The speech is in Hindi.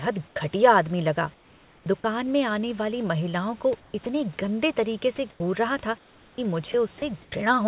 बेहद घटिया आदमी लगा, दुकान में आने वाली महिलाओं को इतने गंदे तरीके से घूर रहा था कि मुझे उससे घृणा